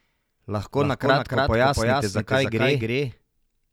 Lahko na kratko pojasnite, za kaj gre?